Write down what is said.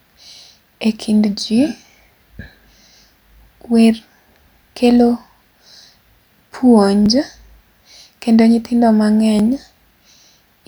e kind jii. Wer kelo puonj kendo nyithindo mang'eny